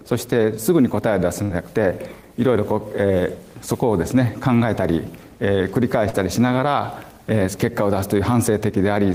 そしてすぐに答えを出すのではなくていろいろこう、えー、そこをですね考えたり、えー、繰り返したりしながらえ結果を出すという反省的であり